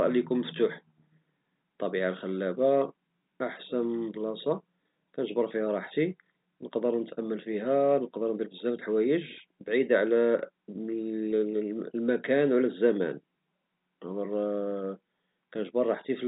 لي يكون مفتوح، الطبيعة الخلابة أحسن بلاصة كنجبر فيها راحتي نقدر نتأمل فيها نقدر نعمل بزاف د الحوايج بعيدة على المكان وعلى الزمان، كنجبر راحتي في